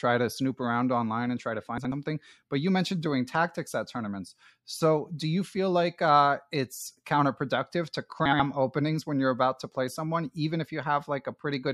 try to snoop around online and try to find something. But you mentioned doing tactics at tournaments. So do you feel like uh, it's counterproductive to cram openings when you're about to play someone, even if you have like a pretty good